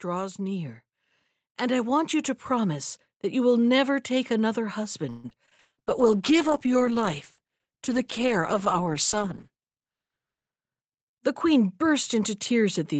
draws near, and I want you to promise that you will never take another husband, but will give up your life to the care of our son. The queen burst into tears at these